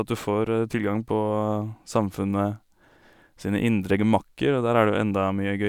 at du får tilgang på Samfundet sine indre gemakker, og der er det jo enda mye